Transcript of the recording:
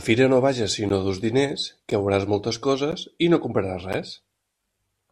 fira no vages si no dus diners, que veuràs moltes coses i no compraràs res.